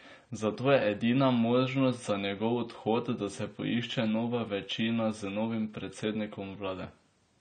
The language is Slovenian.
Zato je edina možnost za njegov odhod, da se poišče nova večina z novim predsednikom vlade.